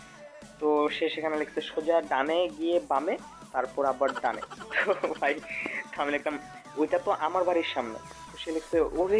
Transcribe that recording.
তো সে সেখানে লিখছে সোজা ডানে গিয়ে বামে তারপর আবার ডানে ভাই আমি লিখতাম ওইটা তো আমার বাড়ির সামনে তো সে লিখছে ওরে